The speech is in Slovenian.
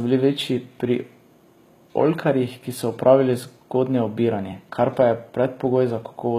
bili večji pri oljkarjih, ki so opravili zgodnje obiranje, kar pa je predpogoj za